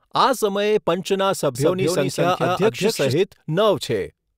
આ સમયે પંચના સભ્યોની સંખ્યા અધ્યક્ષ સહિત નવ છે.